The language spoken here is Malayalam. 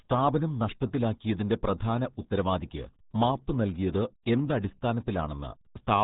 സ്ഥാപനം നഷ്ടത്തിലാക്കിയതിന്റെ പ്രധാന ഉത്തരവാദിയ്ക്ക് മാപ്പു നൽകിയത് എന്തടിസ്ഥാനത്തിലാണെന്ന്